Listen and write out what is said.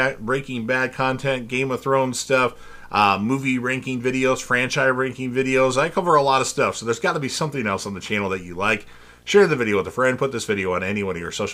Breaking Bad content, Game of Thrones stuff, uh, movie ranking videos, franchise ranking videos. I cover a lot of stuff, so there's got to be something else on the channel that you like. Share the video with a friend. Put this video on any one of your social